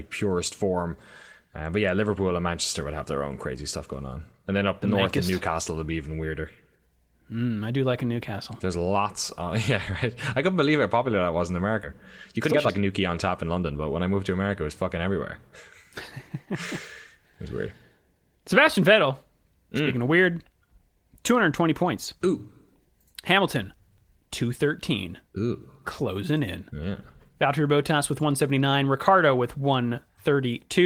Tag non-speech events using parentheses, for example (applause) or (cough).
purest form. Uh, but yeah, Liverpool and Manchester would have their own crazy stuff going on, and then up the north mankest. in Newcastle would be even weirder. Mm, I do like a Newcastle. There's lots. Of, (laughs) yeah, right. I couldn't believe how popular that was in America here. You couldn't get like Nuki on tap in London, but when I moved to America, it was fucking everywhere. (laughs) it was weird. Sebastian Vettel, mm. speaking of weird, 220 points. Ooh. Hamilton, 213. Ooh. Closing in. Yeah. Valtteri Bottas with 179. Ricciardo with 132.